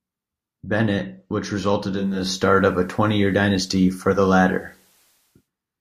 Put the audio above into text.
Bennett, which resulted in the start of a twenty-year dynasty for the latter.